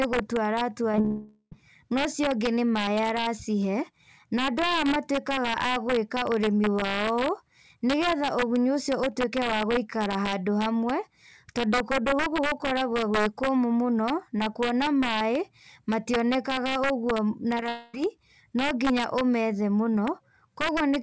nĩgũtua aratua nocio ũngĩ nĩ maĩ aracihe, na andũ aya matuĩkaga a gwĩka ũrĩmi wao ũũ, nĩgetha ũgunyu ũcio ũtuĩke wa gũikara handũ hamwe, tondũ kũndũ gũkũ gũkoragwo gwĩ kũmũ mũno, na kuona maĩ, mationekaga ũguo naraithi, no nginya ũmethe mũno. Koguo